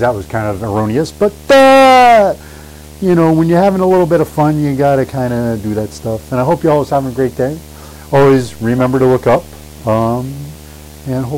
that was kind of erroneous. But, uh, you know, when you're having a little bit of fun, you got to kind of do that stuff. And I hope you all is having a great day. Always remember to look up. Um, and